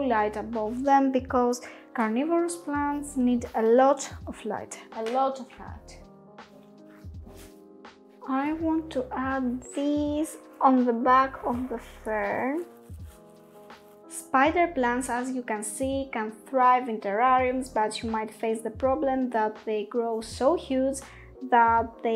light above them because carnivorous plants need a lot of light, a lot of light. I want to add these on the back of the fern. Spider plants, as you can see, can thrive in terrariums, but you might face the problem that they grow so huge that